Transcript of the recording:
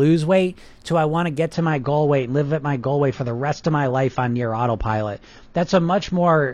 lose weight to I want to get to my goal weight and live at my goal weight for the rest of my life on near autopilot. That's a much more